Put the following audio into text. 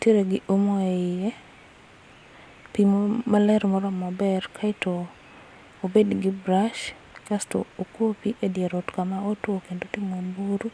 mantiere gi omo eiye. Pi maler moromo maber. Kaeto obed gi [cs[brush, kasto okwo pi e dier ot kama otwo kendo otimo buru,